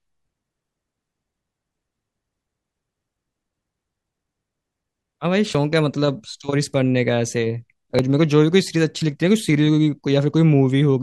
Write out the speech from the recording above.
हाँ भाई शौक है मतलब स्टोरीज पढ़ने का ऐसे अगर मेरे को जो भी कोई सीरीज अच्छी लगती है कोई सीरीज कोई या फिर कोई मूवी हो